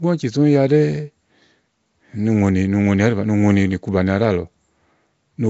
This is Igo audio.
ígbɔ ùni cize ùni ya ɖɛ́ɛ̀ nì ùŋòní ní iku bània ɖàálɔ ni